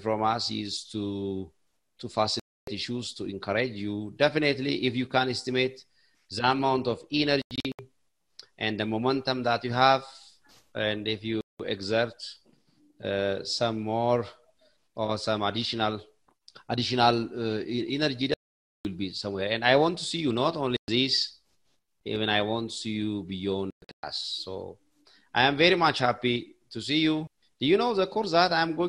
from us is to to facilitate issues, to encourage you. Definitely, if you can estimate the amount of energy and the momentum that you have, and if you exert uh, some more or some additional additional uh, energy, you'll be somewhere. And I want to see you not only this, even I want to see you beyond the class. So I am very much happy to see you. Do you know the course that I'm going